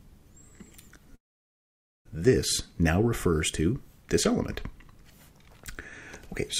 This now refers to this element. Okay, so